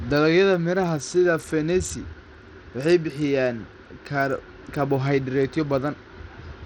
Dalagyada miraha sida fenesi waxay bixiyaan karbohaydraytyo badan.